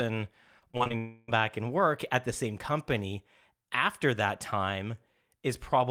wanting back and work at the same company after that time is probably